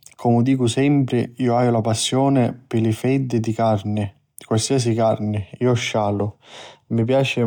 Comu dicu sempri iu haiu la passioni pi li feddi di carni, qualsiasi carni, iu scialu. Mi piaci